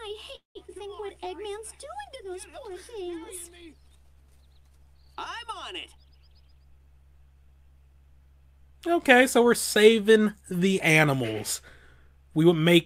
I hate think what Eggman's doing to those poor things. I'm on it. Okay, so we're saving the animals. We would make